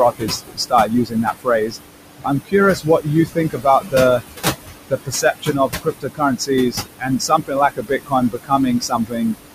has started using that phrase. I'm curious what you think about the the perception of cryptocurrencies and something like a Bitcoin becoming something